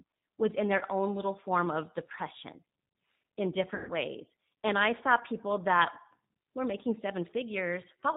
was in their own little form of depression in different ways. And I saw people that were making seven figures fall